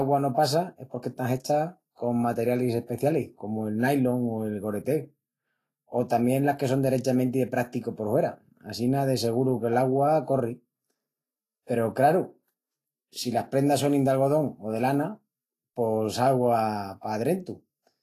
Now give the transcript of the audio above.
l'augua no passa es porque estan hechas con materialis especialis comu el nailon, o el Gore-Tex. O tamién las que son derechamenti de prásticu por huera, assina de seguru que l'augua corri. Peru craru, si las prendas sonin d'algodón o de lana pos augua padrentu